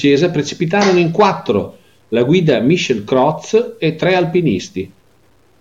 discesa precipitarono in quattro: la guida Michel Croz e tre alpinisti.